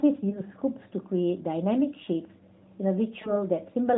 artiste use hoops to create dynamic shapes in a ritual that